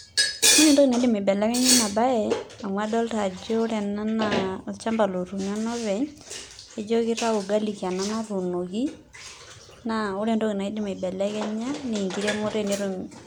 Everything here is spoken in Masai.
Ore entoki niadim aibelekenya ena baye amu adaolta ajo ore ena naa olchamba otuuno enopeny naaa ijio kitayu garlic ena natuunoki naa ore entoki naidim aibelekenya naa enkiremoto enetum